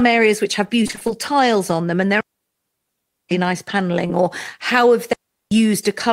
areas which have beautiful tiles on them and there mm. nice paneling or how have used a color